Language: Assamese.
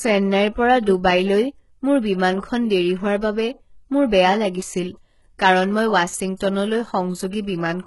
চেন্নাইৰ পৰা ডুবাইলৈ মোৰ বিমানখন দেৰি হোৱাৰ বাবে মোৰ বেয়া লাগিছিল কাৰণ মই ৱাশ্বিংটনলৈ সংযোগী বিমানখন